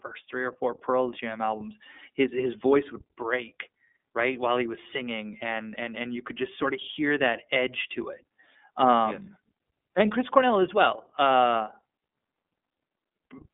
first three or four Pearl Jam albums, his his voice would break right while he was singing, and and and you could just sort of hear that edge to it. Um, yeah. And Chris Cornell as well. Uh,